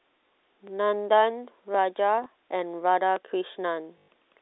Nandan Raja and Radhakrishnan